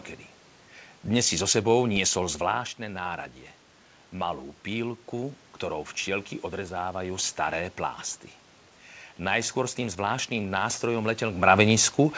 inokedy. Dnes si so sebou niesol zvláštne náradie. Malú pílku, ktorou včielky odrezávajú staré plásty. Najskôr s tým zvláštnym nástrojom letel k mravenisku,